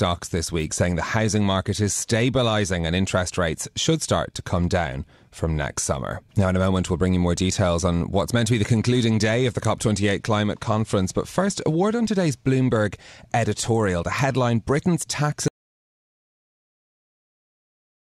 stocks this week, saying the housing market is stabilising and interest rates should start to come down from next summer. Now, in a moment, we'll bring you more details on what's meant to be the concluding day of the COP28 climate conference. But first, a word on today's Bloomberg editorial. The headline Britain's taxes